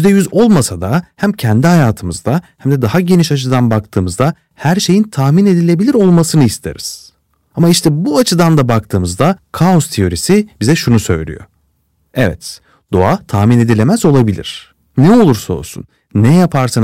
%100 olmasa da hem kendi hayatımızda hem de daha geniş açıdan baktığımızda her şeyin tahmin edilebilir olmasını isteriz. Ama işte bu açıdan da baktığımızda kaos teorisi bize şunu söylüyor. Evet, doğa tahmin edilemez olabilir. Ne olursa olsun, ne yaparsanız